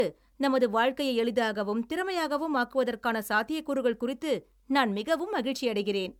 நமது வாழ்க்கையை எளிதாகவும் திறமையாகவும் ஆக்குவதற்கான சாத்தியக்கூறுகள் குறித்து நான் மிகவும் மகிழ்ச்சியடைகிறேன்.